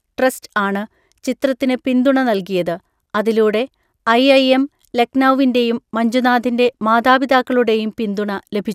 Trust ആണ് ചിത്രത്തിന് പിന്തുണ നൽകിയത്, അതിലൂടെ ഐ. ഐ. എം ലക്നൌവിൻറെയും മഞ്ജുനാഥിൻറെ മാതാപിതാക്കളുടെയും പിന്തുണ ലഭിച്ചു.